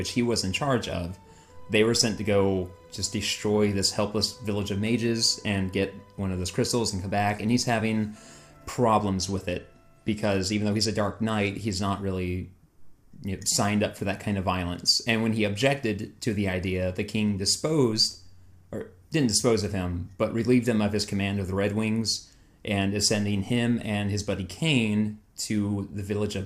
which he was in charge of they were sent to go just destroy this helpless village of mages and get one of those crystals and come back. And he's having problems with it because even though he's a dark knight, he's not really you know, signed up for that kind of violence. And when he objected to the idea, the king disposed, or didn't dispose of him, but relieved him of his command of the Red Wings and is sending him and his buddy Kain to the village of